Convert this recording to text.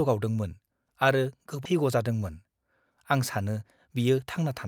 गावदोंमोन आरो गोबां थै गजादोंमोन। आं सानो बियो थांना